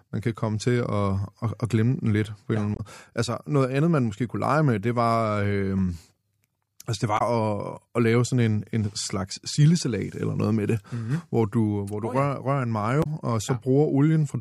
man kan komme til at, at, at glemme den lidt på en ja. eller anden måde. Altså, noget andet, man måske kunne lege med, det var... Øh, Altså det var at, at lave sådan en, en slags sillesalat eller noget med det, mm-hmm. hvor du, hvor du oh, ja. rører, rører en mayo, og så ja. bruger olien fra